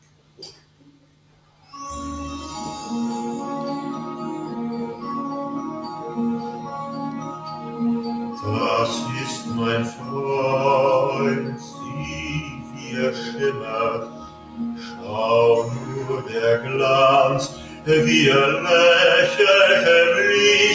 Schau nur der Glanz, wir lächelten nicht,